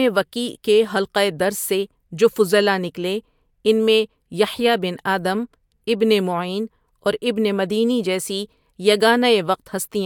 وکیع کے حلقۂ درس سے جو فضلاء نکلے ان میں یحییٰ بن آدم، ابن معین اورابن مدینی جیسی یگانہ وقت ہستیاں